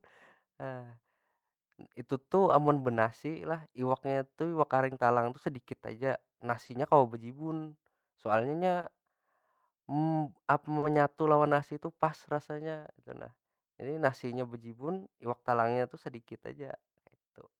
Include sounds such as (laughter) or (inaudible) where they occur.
Itu tu amun benasi lah, iwaknya tu iwak karing talang tu sedikit aja. Nasinya kawa bejibun. Soalnya nya (hesitation) apa menyatu lawan nasi tu pas rasanya tu nah. Jadi nasinya bejibun, iwak talangnya tu sedikit aja kaytu.